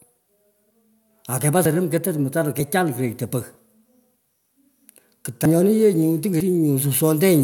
akepa surum. Ketoror mtaro, kechal kuroyto pagh. Ku tanyoni, ye nyu, tinget suswontenyi,